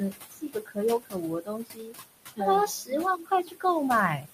能是一个可有可无的东西。对，要十万块去购买，